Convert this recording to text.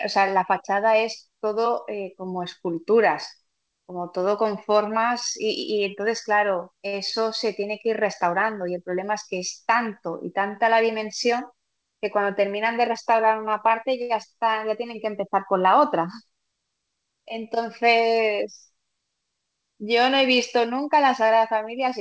o sea, la fachada es todo eh, como esculturas, como todo con formas y, y entonces, claro, eso se tiene que ir restaurando y el problema es que es tanto y tanta la dimensión que cuando terminan de restaurar una parte ya está, ya tienen que empezar con la otra. Entonces, yo no he visto nunca la Sagrada Familia